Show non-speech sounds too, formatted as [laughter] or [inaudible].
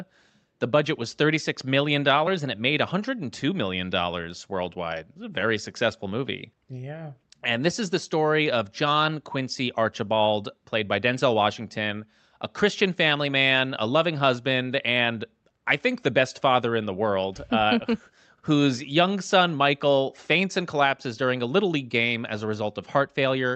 The budget was $36 million and it made $102 million worldwide. It was a very successful movie. Yeah. And this is the story of John Quincy Archibald, played by Denzel Washington, a Christian family man, a loving husband, and I think the best father in the world, uh, [laughs] whose young son Michael faints and collapses during a little league game as a result of heart failure.